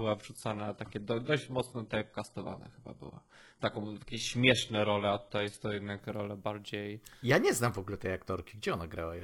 była wrzucana takie do, dość mocno typecastowana chyba była. Taką jakieś śmieszne role, a tutaj jest to jednak bardziej. Ja nie znam w ogóle tej aktorki, gdzie ona grała